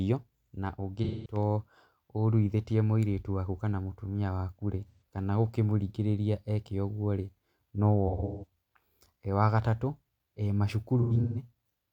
na ũngĩnyitwo ũruithĩtie mũirĩtu waku kana mũtumia waku rĩ, kana ũkĩmũringĩrĩria eke ũguo rĩ, no wohwo. Wa gatatũ macukuru-inĩ